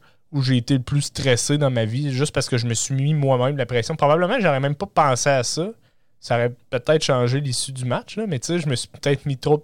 où j'ai été le plus stressé dans ma vie, juste parce que je me suis mis moi-même la pression. Probablement, j'aurais même pas pensé à ça ça aurait peut-être changé l'issue du match, là, mais tu sais, je me suis peut-être mis trop de